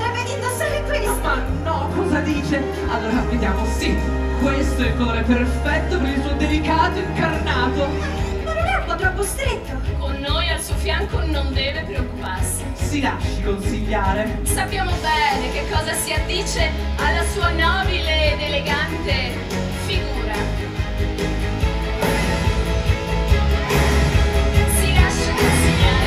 andrebbe di indossare ah, questo. Ma no, cosa dice? Allora, vediamo, sì, questo è il colore perfetto per il suo delicato incarnato. Ma non è un po' troppo stretto? Con noi al suo fianco non deve preoccuparsi. Si lasci consigliare. Sappiamo bene che cosa si addice alla sua nobile ed elegante